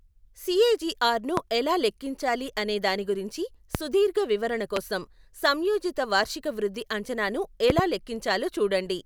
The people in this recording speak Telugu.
సీఏజీఆర్ను ఎలా లెక్కించాలి అనే దాని గురించి సుదీర్ఘ వివరణ కోసం, సంయోజిత వార్షిక వృద్ధి అంచనాను ఎలా లెక్కించాలో చూడండి.